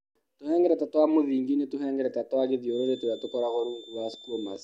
Tũhengereta twa mũthingi nĩ tũhengereta twa gĩthiũrũrĩ tũrĩa tũkoragũo rungu rwa squamous